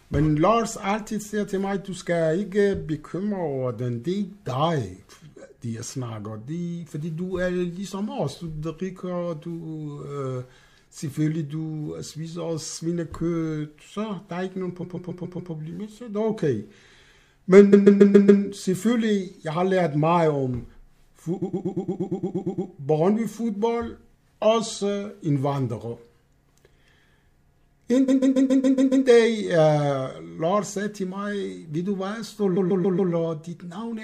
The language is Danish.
Men Lars altid siger til mig, du skal ikke bekymre over den, det er ikke dig, de snakker, de, fordi du er ligesom os, du drikker, du... Øh, selvfølgelig du spiser svinekød, så der er ikke nogen problemer, så det er okay. Men selvfølgelig, jeg har lært meget om Brøndby fodbold, også en indvandrere. En dag, uh, Lars sagde til mig, ved du hvad, Stoller, dit navn